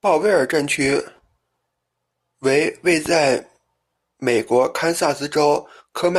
鲍威尔镇区为位在美国堪萨斯州科